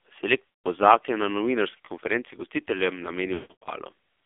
Selektor Kozak je na novinarski konferenci gostiteljem namenil pohvalo.